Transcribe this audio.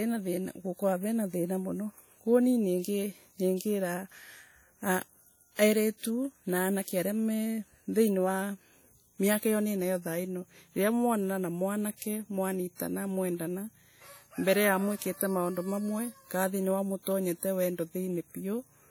wina thina muno. koguo nie ningira a eritu na anake aria mena thiini wa miaka iyo ninayo thaino, riria riu wonana na mwanake, mwanitana mwendana, mbere ya mwikite maundu mamwe kaa mbere ya mutonyete thiini wa wendo piu